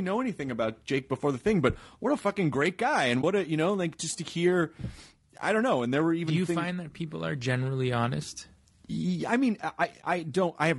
know anything about Jake before the thing, but what a fucking great guy!" And what a you know, like just to hear, I don't know. And there were even. Do you things- find that people are generally honest? I mean, I, I don't, I have